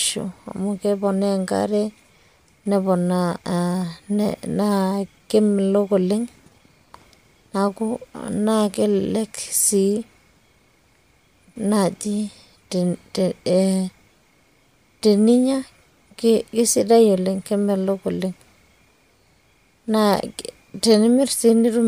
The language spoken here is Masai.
keponaa enkare, neponaa, naa kemelok oleng. naa kelelek sii naji teninyia, keisidai oleng, kemelok oleng. naa tenimir sii nitum